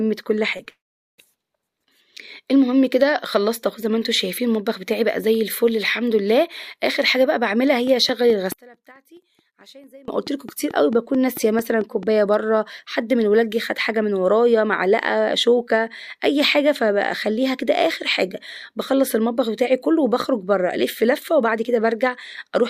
ولمت كل حاجه المهم كده خلصت اهو زي ما انتم شايفين المطبخ بتاعي بقى زي الفل الحمد لله اخر حاجه بقى بعملها هي اشغل الغساله بتاعتي عشان زي ما قلت لكم كتير قوي بكون ناسيه مثلا كوبايه بره حد من ولاد جه خد حاجه من ورايا معلقه شوكه اي حاجه فبخليها كده اخر حاجه بخلص المطبخ بتاعي كله وبخرج بره الف لفه وبعد كده برجع اروح